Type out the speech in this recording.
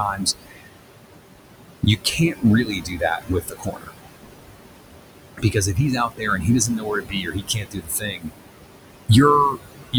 times. You can't really do that with the corner. Because if he's out there and he doesn't know where to be or he can't do the thing, you're